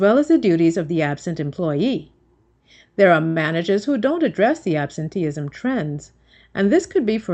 well as the duties of the absent employee. There are managers who don't address the absenteeism trends, and this could be for